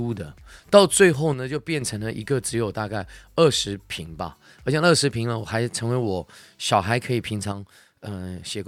的，到最后呢，就变成了一个只有大概二十平吧，而且二十平了还成为我小孩可以平常嗯写